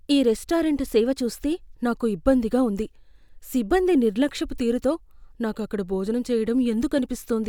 ఈ రెస్టారెంట్ సేవ చూస్తే నాకు ఇబ్బందిగా ఉంది, సిబ్బంది నిర్లక్ష్యపు తీరుతో నాకు అక్కడ భోజనం చేయటం ఎందుకు అనిపిస్తోంది.